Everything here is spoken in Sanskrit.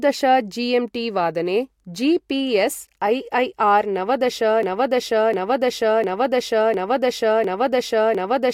जी.एम्.टी. वादने जी.पी.एस्. ऐ.ऐ.आर्. नवदश